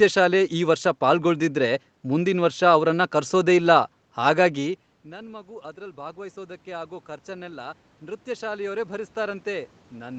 ಶಾಲೆ ಈ ವರ್ಷ ಪಾಲ್ಗೊಳ್ದಿದ್ರೆ, ಮುಂದಿನ್ವರ್ಷ ಅವ್ರನ್ನ ಕರ್ಸೋದೇ ಇಲ್ಲ, ಹಾಗಾಗಿ ನನ್ ಮಗು ಅದ್ರಲ್ ಭಾಗ್ವಹಿಸೋದಕ್ಕೆ ಆಗೋ ಖರ್ಚನ್ನೆಲ್ಲ ನೃತ್ಯ ಶಾಲೆಯೋರೇ ಭರಿಸ್ತಾರಂತೆ, ನನ್ ಮೇಲಿದ್